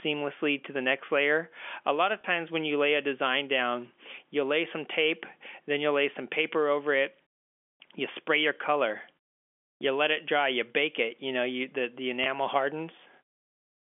seamlessly to the next layer. A lot of times when you lay a design down, you'll lay some tape, then you'll lay some paper over it, you spray your color, you let it dry, you bake it, you know, you the, the enamel hardens